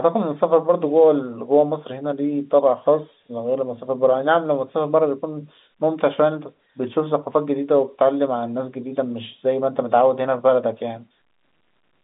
فأعتقد إن السفر برضو جوه ال- جوه مصر هنا ليه طابع خاص غير لما تسافر بره يعني نعم لما تسافر بره بيكون ممتع شوية إن أنت بتشوف ثقافات جديدة وبتتعلم عن ناس جديدة مش زي ما انت متعود هنا في بلدك يعني